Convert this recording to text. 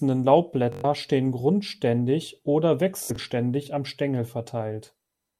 Laubblätter stehen grundständig oder wechselständig am Stängel verteilt.